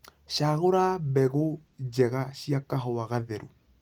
Cagũra mbegũ njega cia kahũa gatheru.